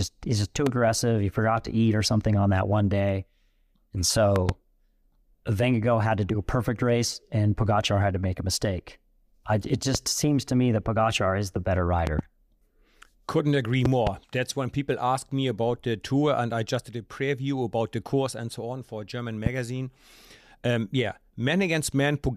just he's just too aggressive. He forgot to eat or something on that one day, and so Vingegaard had to do a perfect race, and Pogacar had to make a mistake. I, it just seems to me that Pogacar is the better rider. Couldn't agree more. That's when people ask me about the tour, and I just did a preview about the course and so on for a German magazine. Um, yeah, man against man,